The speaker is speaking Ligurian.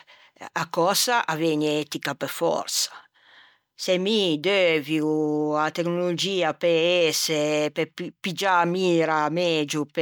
a cösa a vëgne etica pe fòrsa. Se mi deuvio a tecnologia pe ëse pe piggiâ a mira megio